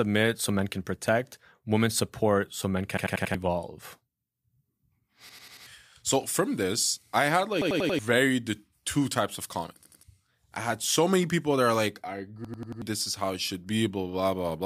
submit so men can protect. Women support so men can evolve." So from this, I had like very the two types of comments. I had so many people that are like, "I agree. This is how it should be." Blah blah blah